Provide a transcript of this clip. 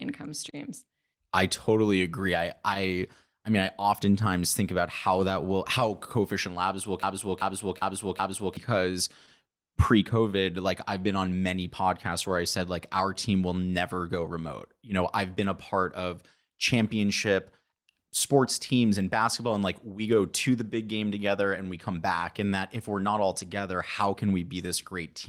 income streams i totally agree i i i mean i oftentimes think about how that will how coefficient labs will because pre-covid like i've been on many podcasts where i said like our team will never go remote you know i've been a part of championship sports teams in basketball and like we go to the big game together and we come back and that if we're not all together how can we be this great